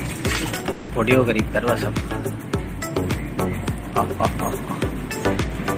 Podio करीब करवा सब ये